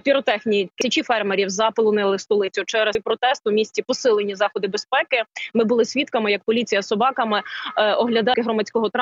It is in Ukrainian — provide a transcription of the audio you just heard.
піротехніки. тисячі фермерів заполонили столицю через протест у місті посилені заходи безпеки. Ми були свідками, як поліція з собаками е, оглядають громадського